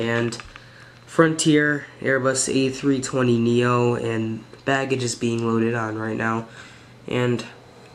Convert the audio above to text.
And Frontier Airbus A320 Neo, and baggage is being loaded on right now. And